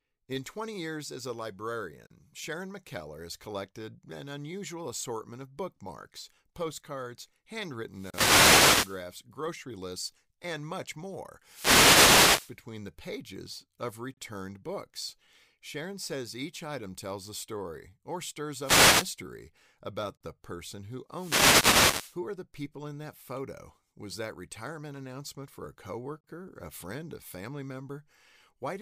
In 20 years as a librarian, Sharon McKellar has collected an unusual assortment of bookmarks, postcards, handwritten notes, photographs, grocery lists, and much more, all tucked between the pages of returned books. Sharon says each item tells a story or stirs up a mystery about the person who owned it. Who are the people in that photo? Was that retirement announcement for a coworker, a friend, a family member? Why